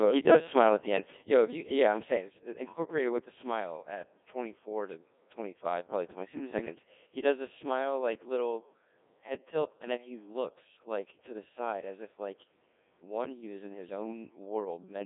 but he does smile at the end. Yo, if you, yeah, I'm saying it's uh, incorporated with the smile at 24 to 25, probably 26 mm-hmm. seconds. He does a smile like little head tilt, and then he looks like to the side as if like one he was in his own world